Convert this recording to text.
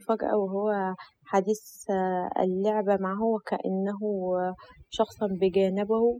المفاجاءه و هو حديث اللعبه معه و كأنه شخصا بجانبه